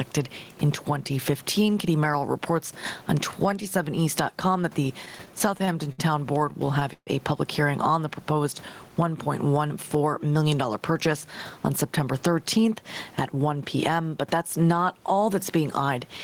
elected in 2015. Kitty Merrill reports on 27east.com that the Southampton Town Board will have a public hearing on the proposed $1.14 million purchase on September 13th at 1 p.m., but that's not all that's being eyed